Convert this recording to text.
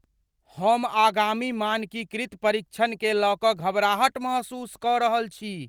हम आगामी मानकीकृत परीक्षणकेँ लय कऽ घबराहट महसूस कऽ रहल छी।